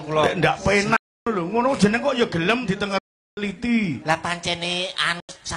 kula. Ndak penak lho. Ngono jeneng kok ya gelem ditengeri Liti. Lah pancene anu